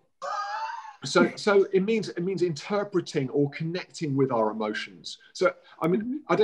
So so it means it means interpreting or connecting with our emotions. So I mean mm-hmm. I don't